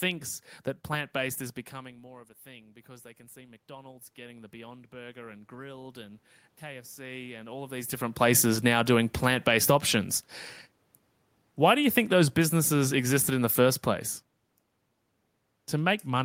thinks that plant based is becoming more of a thing because they can see McDonald's getting the Beyond Burger and Grill'd and KFC and all of these different places now doing plant based options. Why do you think those businesses existed in the first place? To make money,